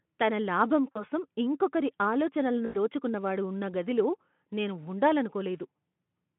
తన లాభం కోసం ఇంకొకరి ఆలోచనలను దోచుకున్నవాడు ఉన్న గదిలో నేను ఉండాలనుకోలేదు.